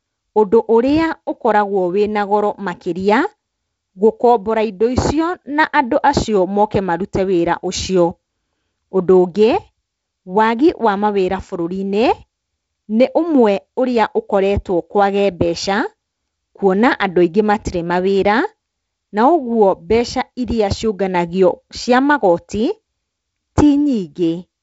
ũndũ ũrĩa ũkoragwo wĩna goro makĩria, gũkombora indo icio na andũ acio moke marute wĩra ũcio. Ũndũ ũngĩ waagi wa mawĩra bũrũri-inĩ nĩ ũmwe ũrĩa ũkoretwo kwage mbeca kuona andũ aingĩ matirĩ mawĩra na ũguo mbeca iria ciũnganagio cia magoti ti nyingĩ.